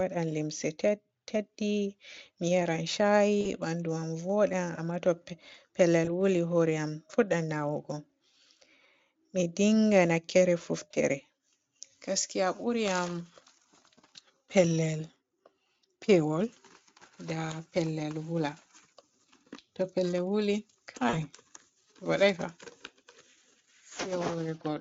waadan limse ted-teddi, mi yaran shayi bandu am voodan amma to pellel wooli hoore am fuddan nawoogo, mi dinga nakkere fuftere. Gaskiya buri am pellel pewol da pellel woola. To pellel wooli kai waday fa se hoore godɗo